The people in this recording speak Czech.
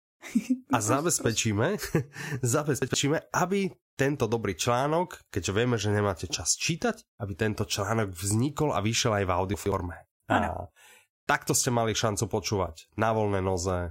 a zabezpečíme, zabezpečíme, aby tento dobrý článok, keďže vieme, že nemáte čas čítať, aby tento článok vznikol a vyšiel aj v audioforme. A takto ste mali šancu počúvať na voľné noze